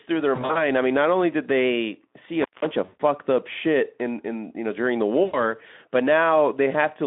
through their mind. I mean, not only did they see bunch of fucked up shit in in you know during the war, but now they have to